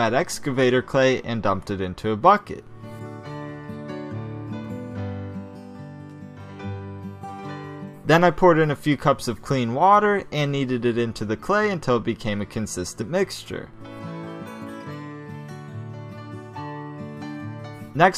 Med excavator clay and dumped it into a bucket. Then I poured in a few cups of clean water and kneaded it into the clay until it became a consistent mixture. Next